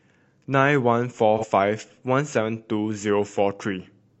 nine one four five one seven two zero four three